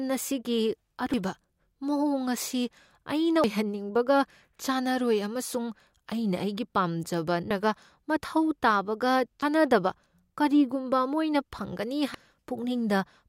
ꯑꯁꯤꯒꯤ ꯑꯔꯣꯏꯕ ꯃꯑꯣꯡ ꯑꯁꯤ ꯑꯩꯅ ꯑꯣꯏꯍꯟꯅꯤꯡꯕꯒ ꯆꯥꯟꯅꯔꯣꯏ ꯑꯃꯁꯨꯡ ꯑꯩꯅ ꯑꯩꯒꯤ ꯄꯥꯝꯖꯕ ꯅꯠꯇ꯭ꯔꯒ ꯃꯊꯧ ꯇꯥꯕꯒ ꯆꯥꯟꯅꯗꯕ ꯀꯔꯤꯒꯨꯝꯕ ꯑꯃ ꯑꯣꯏꯅ ꯐꯪꯒꯅꯤ ꯄꯨꯛꯅꯤꯡꯗ